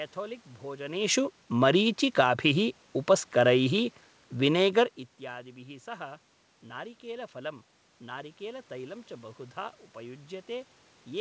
कैथोलिक्भोजनेषु मरीचिकाभिः, उपस्करैः, विनेगर् इत्यादीभिः सह नारिकेलफलं, नारिकेलतैलं च बहुधा उपयुज्यते